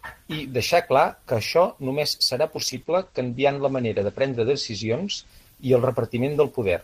I deixar clar que això només serà possible canviant la manera de prendre decisions i el repartiment del poder.